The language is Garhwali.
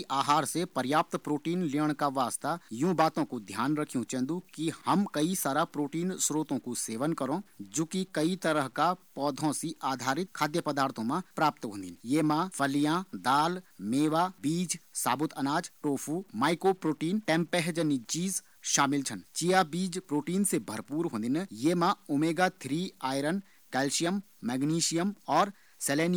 अहार से पर्याप्त प्रोटीन लेण का वास्ता यु बातो कु ध्यान रखयूँ चेंदु कि हम कई सारा प्रोटीन स्रोतो कु भोजन ग्रहण करो, फलियां साबुत अनाज फल हरी सब्जी चिया बीज ओमेगा तीन प्रोटीन से भरपूर होदिन।